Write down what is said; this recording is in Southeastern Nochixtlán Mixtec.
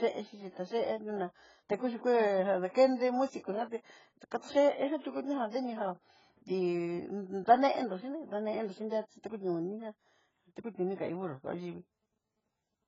yexí xhí taye'e nena teku xhikue, jadakendé musico iháte katayée kutuxía dinijó ndi ndanendó xhiná danendo xhi tikoñoo nijá tikoñoo ní ka iin burro kayivii.